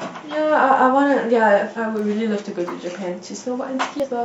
ya I I want to ya I would really love to go to Japan to snowboard and ski well